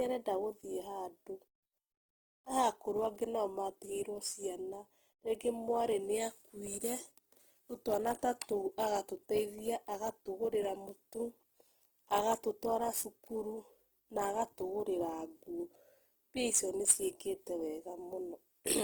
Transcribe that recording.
arenda gũthiĩ handũ. Hae akũrũ angĩ matigĩirwo ciana rĩngĩ mwarĩ nĩ akuire rĩu twana ta tũu agatũteithia agatũgũrĩra mũtu, agatũtwara cukuru na agatũgũrĩra nguo, mbia icio nĩ ciĩkĩte wega mũno.